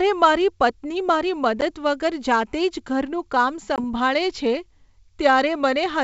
મારી પત્ની મારી મદદ વગર જાતે જ ઘરનું કામ સંભાળે છે ત્યારે મને